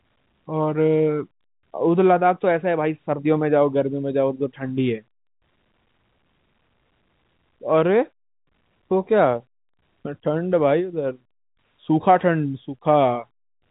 और अ, उधर लद्दाख तो ऐसा है भाई सर्दियों में जाओ गर्मी में जाओ उधर तो ठंडी है अरे तो क्या ठंड भाई उधर सूखा ठंड सूखा